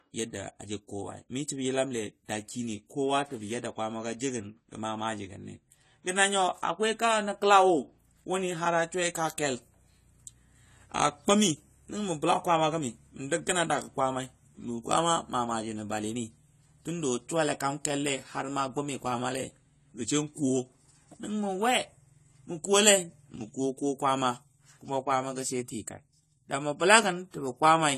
yadda ya aje kowa mishi bə yəlam le. da kini kowa də yadda gə ma maaji gənɔ lai akwai ka nə kela wo yadda har a shuwai ka kel akɔmi na gɔ mə bəla kwaama gəmmi mə bəla kan kwaamai be kwaama ma maaji nə bali ni tunda gə suwalai kaam kelle har gə gʊmi kwaama lai. gə shen kʊwɔ, nən mən we mə kʊwo lai mə kuwɔ kuwɔ kwaama, kwaama she tikai, da mə bəla gən jəbɔ kwaamai